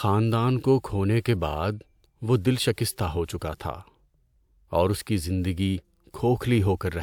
خاندان کو کھونے کے بعد وہ دل شکستہ ہو چکا تھا اور اس کی زندگی کھوکھلی ہو کر رہ